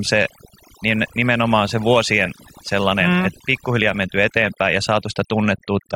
se – niin nimenomaan se vuosien sellainen, mm. että pikkuhiljaa menty eteenpäin ja saatu sitä tunnettuutta